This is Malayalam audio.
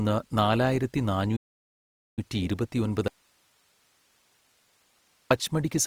നിന്ന് നാലായിരത്തി നാന്നൂറ്റിയിരുപത്തൊമ്പത് പച്മടിക്കു